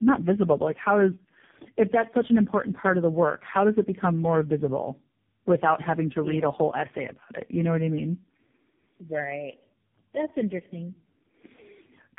not visible, but like how does, if that's such an important part of the work, how does it become more visible without having to read yeah. a whole essay about it? You know what I mean? Right. That's interesting.